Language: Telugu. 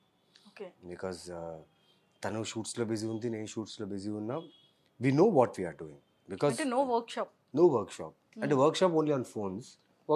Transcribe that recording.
బికాజ్ uh, తను షూట్స్లో బిజీ ఉంది నేను షూట్స్లో బిజీ ఉన్నా we know what we are doing because no work shop no work shop అంటే work shop only on phones